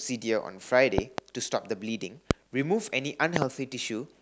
procedure on Friday to stop the bleeding remove any unhealthy tissue